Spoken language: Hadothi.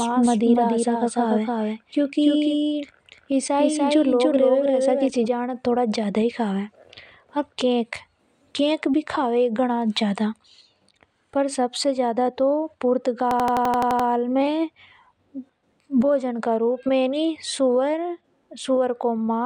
का लोग केक भी खावे।